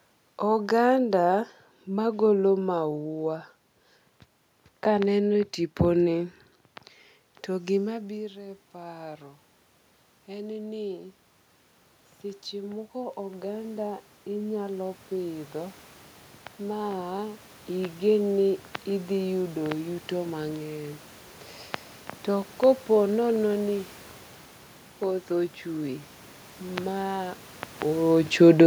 Oganda magolo mahua kaneno e tipo ni to gima biro e paro en ni seche moko oganda inyalo pidho ma igen ni idhi yudo yuto mang'eny. To kopo nono ni koth ochwe ma ochodo